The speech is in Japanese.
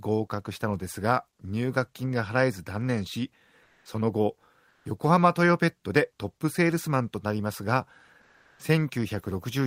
合格したのですが、入学金が払えず断念し、その後、横浜トヨペットでトップセールスマンとなりますが、1964